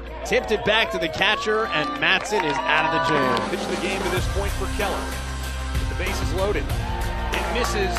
2. Tipped it back to the catcher, and Matson is out of the jam. Pitch the game to this point for Keller. The base is loaded. It misses